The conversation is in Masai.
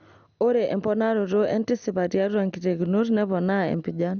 Ore emponaroto entisipa tiatua nkitekinot neponaa empijan.